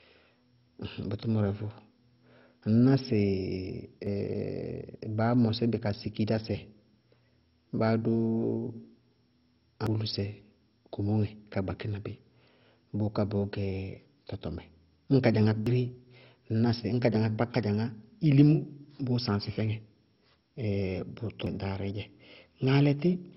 bʋ tʋmʋrɛ vʋʋ, ŋñná sɩ baá mɔsí bɩ ka siki dásɛ, báá dʋ ampúuli sɛ kumúŋɛ ka gbakína bí bʋká bʋʋgɛ tɔtɔmɛ. Ñŋ kádzaŋá kpá iré, ŋñ ná sɩ ñŋ kádzaŋá kpá kádzaŋá ilimó, bʋʋ saŋsɩ fɛ ŋɛ. bʋ tʋmʋrɛ darɩí dzɛa, ŋalɛtí